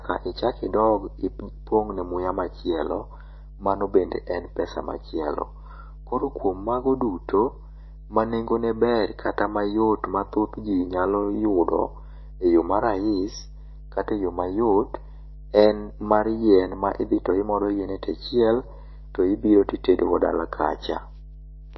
nyaka ichak idog ipong'ne muya machielo. Mano bende en pesa machielo. Koro kuom mago duto, manengone ber kata yot ma thothji nyalo yudo eyo ma rais kata mayot en mar yien ma idhi to imodo yien e tie chiel to ibiro to itedo go dala kacha.